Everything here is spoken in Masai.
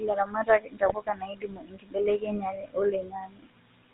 ilaramatak ntapuka naidimu enkibelekenyere oloingange